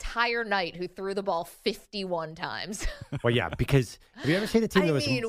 entire night who threw the ball 51 times. well, yeah, because have you ever seen a team that I was mean,